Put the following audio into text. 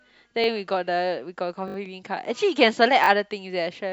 then we got the we got the coffee-bean card actually you can select other things there I should have